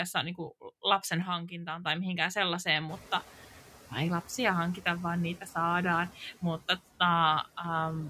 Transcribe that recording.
niin kuin lapsen hankintaan tai mihinkään sellaiseen, mutta tai lapsia hankita, vaan niitä saadaan. Mutta, tota, ähm,